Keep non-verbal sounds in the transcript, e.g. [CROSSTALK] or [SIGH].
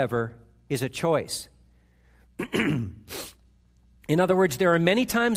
however, is a choice. [CLEARS THROAT] in other words, there are many times